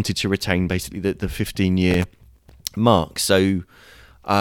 wanted to retain basically the, the 15 year mark. So,